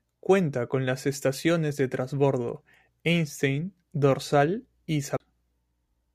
Cuenta con las estaciones de transbordo "Einstein, Dorsal y